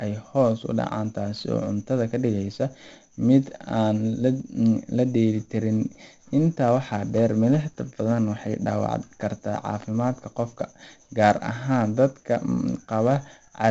ay hoos u dhacaan, taasoo cuntada ka dhigaysa mid aan dheeli tirnayn. Intaa waxaa dheer, milixda badan waxay dhaawac kartaa caafimaadka qofka, gaar ahaan dadka qaba